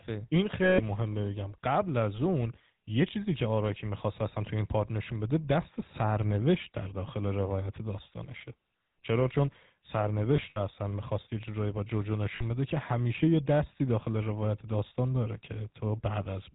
هدفه. این خیلی مهمه بگم قبل از اون یه چیزی که آراکی میخواست اصلا تو این پارت نشون بده دست سرنوشت در داخل روایت داستانشه چرا چون سرنوشت رو اصلا میخواست یه جورایی با جوجو نشون بده که همیشه یه دستی داخل روایت داستان داره که تو بعد از